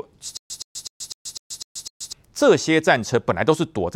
其这些战车本来都是躲在